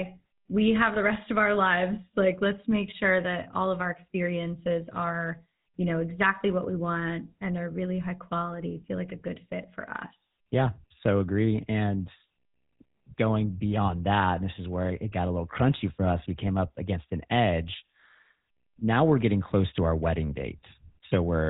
we have the rest of our lives. Like, let's make sure that all of our experiences are, you know, exactly what we want and are really high quality, feel like a good fit for us. Yeah. So agree. And going beyond that, and this is where it got a little crunchy for us. We came up against an edge. Now we're getting close to our wedding date. So we're,